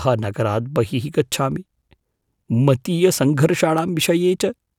नगरात् बहिः गच्छामि, मतीयसङ्घर्षाणां विषये च